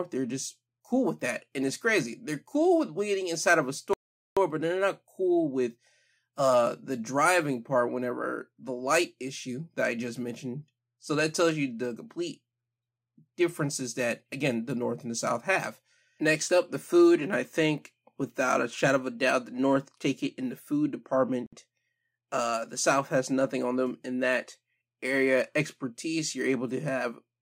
they're just cool with that. And it's crazy. They're cool with waiting inside of a store, but they're not cool with uh, the driving part whenever the light issue that I just mentioned. So that tells you the complete differences that, again, the North and the South have. Next up, the food, and I think without a shadow of a doubt, the North take it in the food department. Uh, the South has nothing on them in that area. Expertise, you're able to have